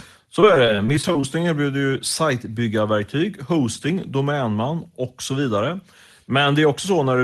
Så är det. Miss Hosting erbjuder ju sajtbyggarverktyg, hosting, domänman och så vidare. Men det är också så när du